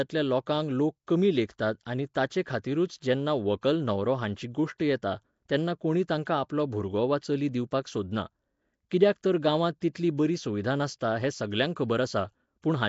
लोकांक लोक कमी लेखतात आनी ताचेखातीरूच जेन्ना व्हंकल न्हवरो हांची गोश्ट येता, तेन्ना कोणी तांकां आपलो भुरगो वा चली दिवपाक सोदना. कित्याक तर गांवांत तितली बरी सुविधा नासता हें सगल्यांक खबर आसा. पूण